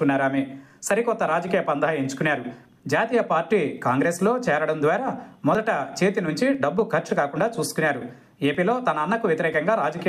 నేర్చుకున్నారు ఆమె సరికొత్త రాజకీయ పందా ఎంచుకున్నారు జాతీయ పార్టీ కాంగ్రెస్లో చేరడం ద్వారా మొదట చేతి నుంచి డబ్బు ఖర్చు కాకుండా చూసుకున్నారు ఏపీలో తన అన్నకు వ్యతిరేకంగా రాజకీయాలు